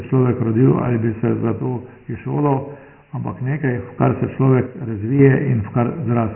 človek rodil ali bi se za to izšolal, ampak nekaj, v kar se človek razvije in v kar zraste.